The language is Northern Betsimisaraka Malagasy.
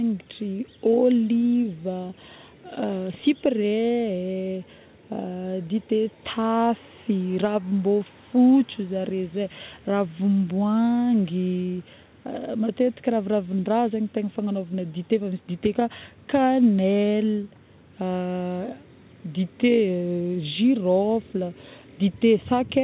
ôliva, siprè, dité tafy, ravim- bofotsy ozy zaré zay, ravim- boahangy, matetiky raviravin- draha zagny tegna fagnagnovana dité fa misy dité ka cannelle dité girofle, dité